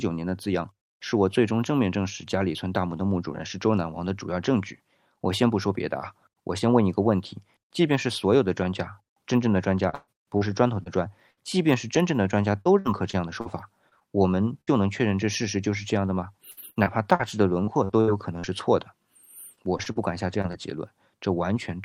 九年的字样，是我最终正面证实加里村大墓的墓主人是周南王的主要证据。我先不说别的啊，我先问一个问题：，即便是所有的专家，真正的专家啊，不是砖头的砖，即便是真正的专家都认可这样的说法，我们就能确认这事实就是这样的吗？哪怕大致的轮廓都有可能是错的，我是不敢下这样的结论，这完全